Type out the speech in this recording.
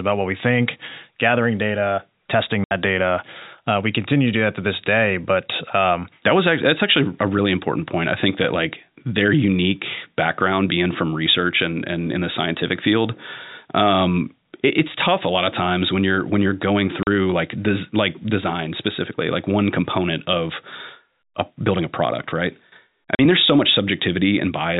about what we think, gathering data, testing that data. Uh, we continue to do that to this day, but um, that was that's actually a really important point. I think that like their unique background, being from research and and in the scientific field, um, it's tough a lot of times when you're when you're going through like des, like design specifically, like one component of a, uh, building a product, right? I mean, there's so much subjectivity and bias